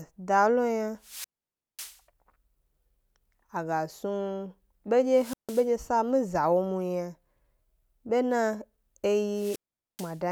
da lo yna, a ga snu beɗye beɗye sa mi za wo mu m yna, ɓena e